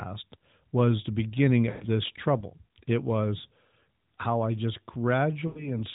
past was the beginning this trouble. It was how I just gradually and